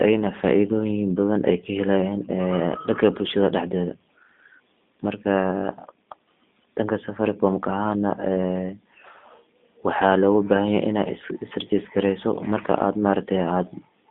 ee faidoyin badhan kahelayan ee danka bulshada daxdeda markaa aa danka safaricom ka ahan wxa loga bahayahy inaad iis ragister gareyso